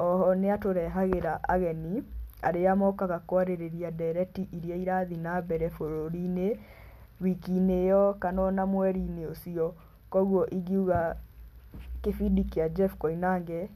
oho nĩ atũrehagĩra ageni arĩa mokaga kwarĩrĩria ndereti irĩa irathiĩ na mbere bũrũri-inĩ wiki-inĩ ĩyo kana ona mweri-inĩ ũcio. Kwoguo ingiuga kĩbindi kĩa Jeff Koinange